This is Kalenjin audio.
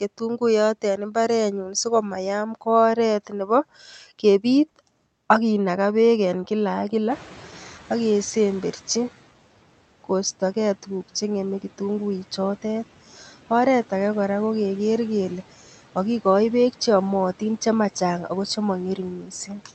ketunguiyot en imbarenyun so komayam ko oret nebo kepit ak kinaka beek en kila ak kila, ak kesemberchi koistokei tukuk che ngeme kitunguichotet, oret age kora ko keker kele kakikoi beek che yomotin che machang ako che mangering mising.